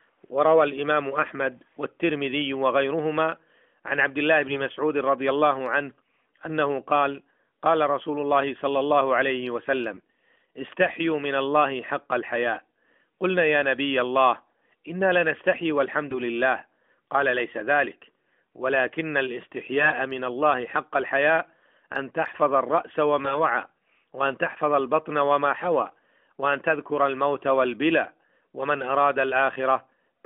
وروى الامام احمد والترمذي وغيرهما عن عبد الله بن مسعود رضي الله عنه انه قال قال رسول الله صلى الله عليه وسلم استحيوا من الله حق الحياء قلنا يا نبي الله انا لنستحي والحمد لله قال ليس ذلك ولكن الاستحياء من الله حق الحياء ان تحفظ الراس وما وعى وان تحفظ البطن وما حوى وان تذكر الموت والبلى ومن اراد الاخره